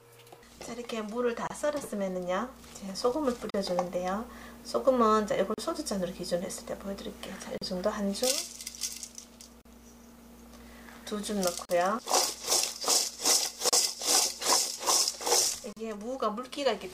자 이렇게 물을 다 썰었으면은요. 이제 소금을 뿌려주는데요. 소금은 자 이걸 소주잔으로 기준 했을 때 보여드릴게요. 자이 정도 한 줌, 두 줌 넣고요. 여기에 무가 물기가 있기